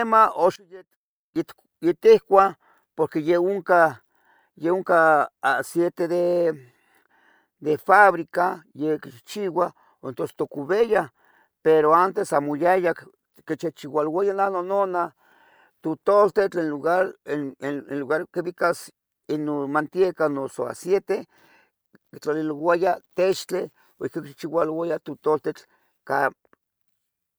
quemah axun ya ticuah porque ya oncah, ya oncah aciete de fabrica yeh quichihchivah, uan tos tocoviah pero antes amo oyaya quichichiuiluayah nah nononah totultitl en lugar quivicas inon mantieca noso aciete oquitlaliluayah textle oquichichiuiluayah totultitl ca